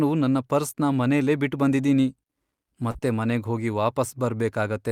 ನನ್ ಪರ್ಸ್ನ ಮನೆಲೇ ಬಿಟ್ಬಂದಿದೀನಿ. ಮತ್ತೆ ಮನೆಗ್ ಹೋಗಿ ವಾಪಸ್ ಬರ್ಬೇಕಾಗತ್ತೆ